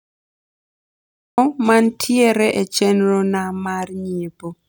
mantiere e chenro na mar nyiepo